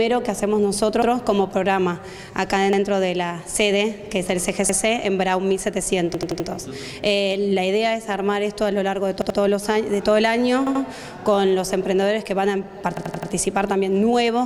que hacemos nosotros como programa acá dentro de la sede, que es el CGC, en Brown 1700. Eh, la idea es armar esto a lo largo de, todos los años, de todo el año con los emprendedores que van a participar también nuevos,